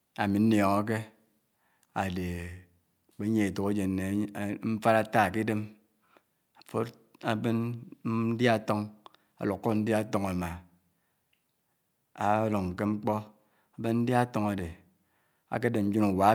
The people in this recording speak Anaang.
ámi nnliòngòkè ádèhè ákpè niè ètòkéyèn nè mfaad átá kidèm àfò ábèn ndià átòng álukò ndiá átòng ámi. Álòng kè mkpò bèn ndiá átòng ádè ákè dép ndièn uwáfid